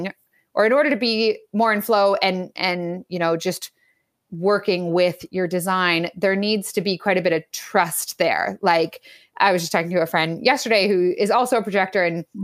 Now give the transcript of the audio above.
or in order to be more in flow and, and, you know, just working with your design, there needs to be quite a bit of trust there. Like, I was just talking to a friend yesterday who is also a projector, and